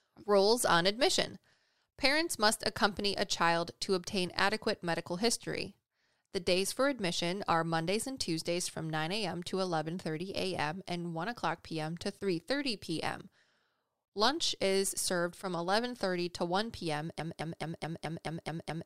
rules on admission. Parents must accompany a child to obtain adequate medical history. The days for admission are Mondays and Tuesdays from 9 a.m. to 11:30 a.m. and 1 o'clock p.m. to 3:30 p.m. Lunch is served from 11:30 to 1 p.m. and